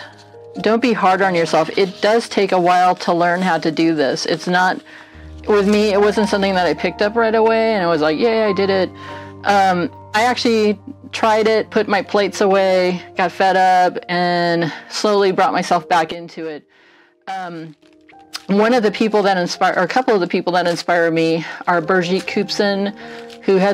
don't be hard on yourself. It does take a while to learn how to do this. It's not with me. It wasn't something that I picked up right away, and it was like, yay, I did it. Um, I actually tried it, put my plates away, got fed up, and slowly brought myself back into it. Um, one of the people that inspire, or a couple of the people that inspire me are Birgit Koopsen, who heads